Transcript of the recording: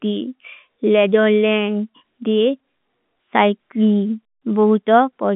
ଲେଦର ଲେଂଗ ଦେ ସାଇକ୍ରୀ ବହୁତ